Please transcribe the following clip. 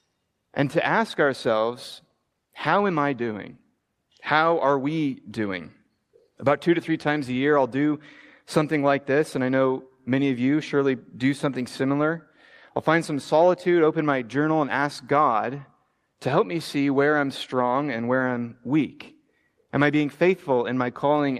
and to ask ourselves, how am I doing? How are we doing? About two to three times a year, I'll do something like this, and I know many of you surely do something similar. I'll find some solitude, open my journal, and ask God to help me see where I'm strong and where I'm weak. Am I being faithful in my calling